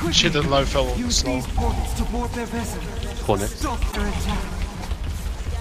Shit, the low fel lord on it.